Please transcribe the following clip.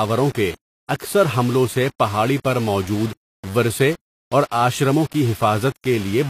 آوروں کے اکثر حملوں سے پہاڑی پر موجود ورثے اور آشرموں کی حفاظت کے لیے